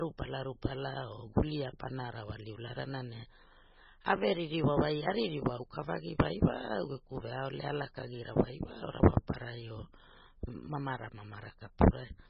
rupala rupala or gulia pana rawali ularana ne ave ririwa wai a ririwa aka vagi wai wa au geku veaole lakagira wai wa rawa parai or mamara mamara. Kapurai